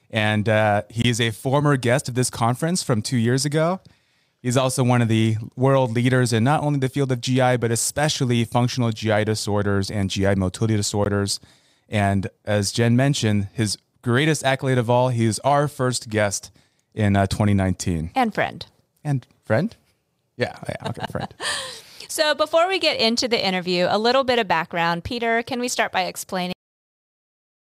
And uh, he is a former guest of this conference from two years ago. He's also one of the world leaders in not only the field of GI, but especially functional GI disorders and GI motility disorders. And as Jen mentioned, his greatest accolade of all, he is our first guest in uh, 2019. And friend. And friend? Yeah, yeah okay, friend. So, before we get into the interview, a little bit of background. Peter, can we start by explaining